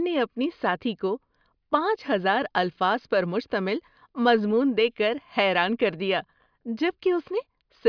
نے اپنی ساتھی کو پانچ ہزار الفاظ پر مشتمل مضمون دے کر حیران کر دیا جب کہ اس نے